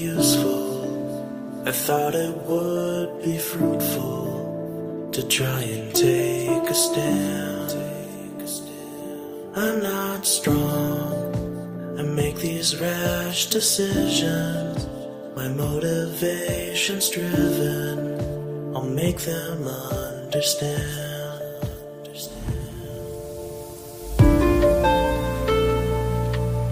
useful. I thought it would be fruitful to try and take a stand. I'm not strong. I make these rash decisions. My motivation's driven. I'll make them understand.